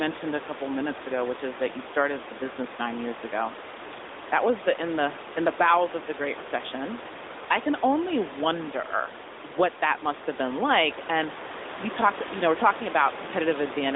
mentioned a couple minutes ago which is that you started the business nine years ago that was the in the in the bowels of the great recession I can only wonder what that must have been like. And we talked, you know, we're talking about competitive advantage